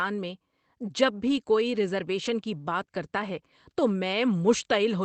میں جب بھی کوئی ریزرویشن کی بات کرتا ہے تو میں مشتعل ہو